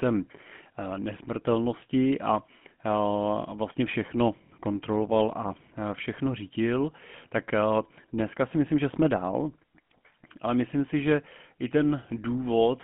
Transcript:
eh, nesmrtelnosti eh, a vlastně všechno kontroloval a eh, všechno řídil, tak dneska si myslím, že jsme dál. Ale myslím si, že i ten důvod